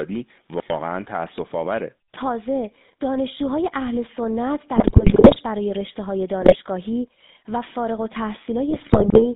واقعا تأسف آوره. تازه دانشجوهای اهل سنت در گزینش برای رشته های دانشگاهی و فارغ و های سنی